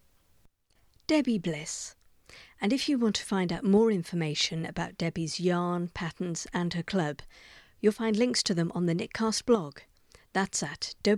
Debbie Bliss. And if you want to find out more information about Debbie's yarn, patterns, and her club, you'll find links to them on the Knitcast blog. That's at